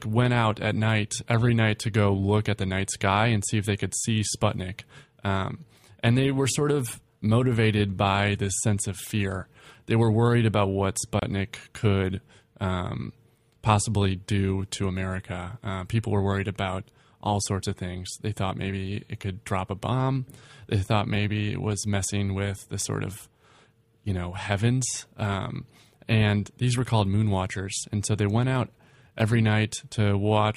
went out at night every night to go look at the night sky and see if they could see Sputnik. Um, and they were sort of motivated by this sense of fear. They were worried about what Sputnik could um, possibly do to America. Uh, people were worried about all sorts of things. They thought maybe it could drop a bomb. They thought maybe it was messing with the sort of, you know, heavens. Um, and these were called moon watchers. And so they went out every night to watch